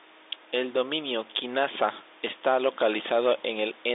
El dominio quinasa está localizado en el